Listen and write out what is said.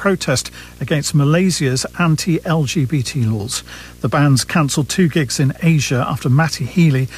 protest against Malaysia's anti LGBT laws. The band's cancelled two gigs in Asia after Matty Healy